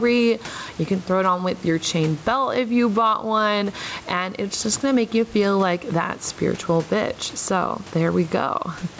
You can throw it on with your chain belt if you bought one. And it's just going to make you feel like that spiritual bitch. So there we go.